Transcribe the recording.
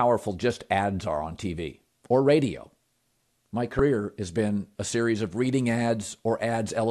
powerful just ads are on TV or radio my career has been a series of reading ads or ads